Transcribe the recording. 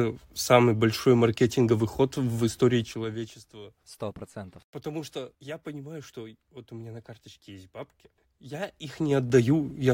самый большой маркетинговый ход в истории человечества. Сто процентов. Потому что я понимаю, что вот у меня на карточке есть бабки, я их не отдаю, я